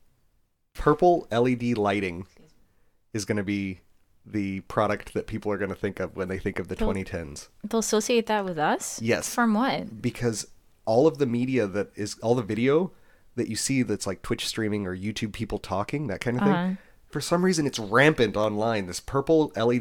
purple LED lighting is going to be the product that people are going to think of when they think of the they'll, 2010s. They'll associate that with us? Yes. From what? Because all of the media that is all the video that you see that's like Twitch streaming or YouTube people talking, that kind of uh-huh. thing. For some reason it's rampant online, this purple LED